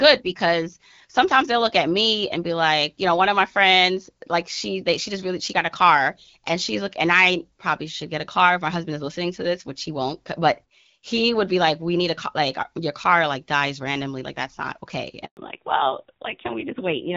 good because sometimes they'll look at me and be like, you know, one of my friends, like she, they, she just really, she got a car and she's like, and I probably should get a car if my husband is listening to this, which he won't, but he would be like, "We need a car. Like uh, your car like dies randomly. Like that's not okay." And I'm like, "Well, like can we just wait? You